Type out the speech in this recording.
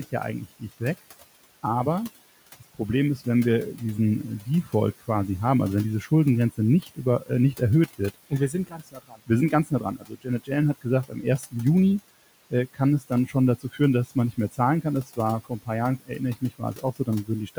geht ja eigentlich dicht weg. Aber das Problem ist, wenn wir diesen äh, Default quasi haben, also wenn diese Schuldengrenze nicht, über, äh, nicht erhöht wird. Und wir sind ganz nah dran. Wir sind ganz nah dran. Also Janet Yellen hat gesagt, am 1. Juni äh, kann es dann schon dazu führen, dass man nicht mehr zahlen kann. Das war vor ein paar Jahren, erinnere ich mich, war es auch so, dann würden die